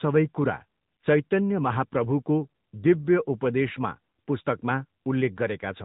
सबै कुरा चैतन्य महाप्रभुको दिव्यउपदेशमा पुस्तकमा उल्लेख गरेका